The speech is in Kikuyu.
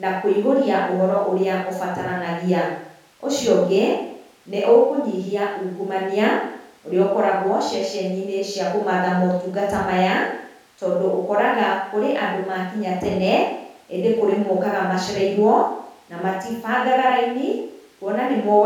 na kũihũria ũhoro ũrĩa ũrĩbataranagia. Ũcio ũngĩ nĩ ũkũnyihia ungumania ũrĩa ũkoragwo ceceninĩ cia kũmatha motungata maya, tondũ ũkoraga kũrĩ andũ makinya tene ĩndĩ kũrĩ mokaga macereirwo na matibangaga raini kuona nĩ